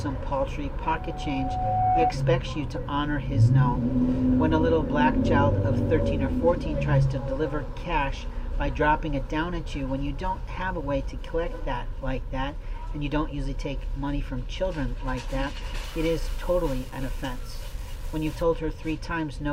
some paltry pocket change, he expects you to honor his no. When a little black child of 13 or 14 tries to deliver cash by dropping it down at you when you don't have a way to collect that like that, and you don't usually take money from children like that, it is totally an offense. When you've told her three times no